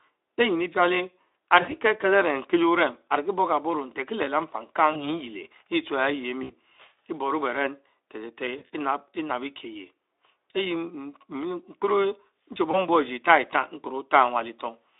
lempinu piale, arekie kekel are kiele Orem arekie burka boro, ntel Kie leh lamparnd Kang, Eyriele. heh tsue are yemie, flooro beven ther ther enabe ekiere, Lerie Emile, nahe buong lowong ejie tak tah ewaletor,